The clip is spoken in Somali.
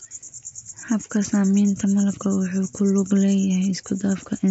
Habka samaynta malabku wuxuu ku lug leeyahay isku dhafka